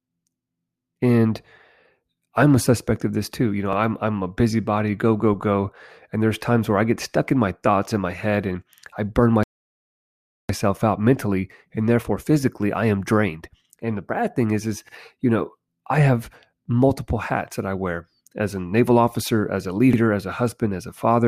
And I'm a suspect of this too. You know, I'm I'm a busybody, go go go, and there's times where I get stuck in my thoughts in my head and I burn myself out mentally and therefore physically I am drained. And the bad thing is is, you know, I have multiple hats that I wear as a naval officer, as a leader, as a husband, as a father,